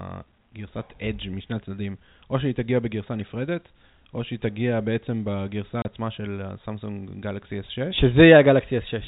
גרסת אדג' משני הצדדים. או שהיא תגיע בגרסה נפרדת, או שהיא תגיע בעצם בגרסה עצמה של סמסונג גלקסי S6. שזה יהיה הגלקסי S6.